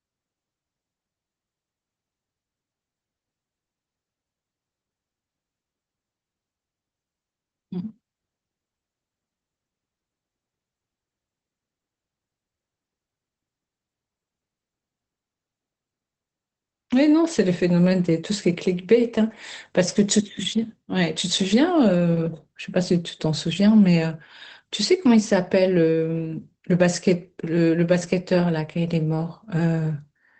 Oui, non, c'est le phénomène de tout ce qui est clickbait, hein. parce que tu te souviens, ouais, tu te souviens, euh, je sais pas si tu t'en souviens, mais euh, tu sais comment il s'appelle euh, le basket, le, le basketteur là, quand il est mort, euh, comment